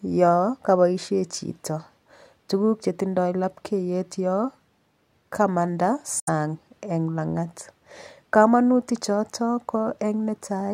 yo kaboishe chito tuguk chetindoi lapkeiyet yo kamanda sang' eng' lang'at kamanutichoto ko eng' netai